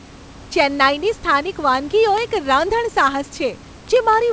ચેન્નાઈની સ્થાનિક વાનગીઓ એક રાંધણ સાહસ છે, જે મારી વધુ